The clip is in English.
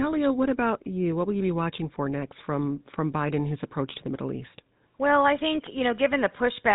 Dalia, what about you? What will you be watching for next from from Biden his approach to the Middle East? Well, I think you know, given the pushback